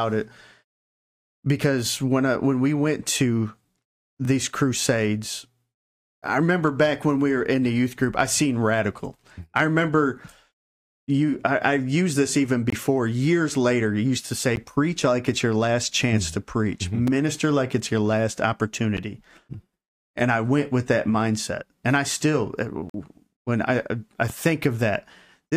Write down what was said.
it. Because when I, when we went to these crusades, I remember back when we were in the youth group, I seen radical. I remember you I, have used this even before years later you used to say preach like it's your last chance mm-hmm. to preach mm-hmm. minister like it's your last opportunity and i went with that mindset and i still eh, when i i think of that